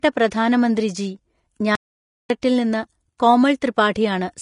പ്രധാനമന്ത്രിജീ, ഞാന് മീററ്റില്‍ നിന്ന് കോമള്‍ ത്രിപാഠിയാണു